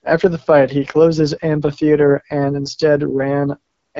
After the fight he closed his amphitheatre, and instead ran